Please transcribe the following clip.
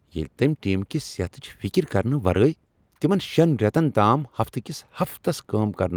ییٚلہ تٔمۍ ٹیم کہ صحتٕچ فکر کرنہٕ ورٲے تمن شین ریتن تام ہفتہٕ کس ہفتس کٲم کرنہٕ